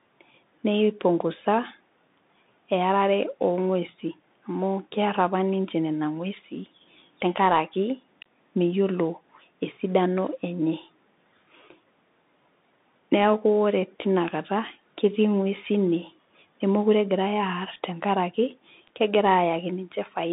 neipungusa earare oogwesin amu keer apa ninche gwesin tenkaraki meyiolo esidano enye ,neeku ore tinakata ketii ngwesin ine nemookure egirae aar tenkaraki kegira ayaki niche